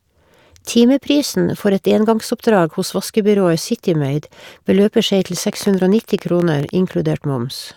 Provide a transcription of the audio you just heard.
Timeprisen for et engangsoppdrag hos vaskebyrået City Maid beløper seg til 690 kroner inkludert moms.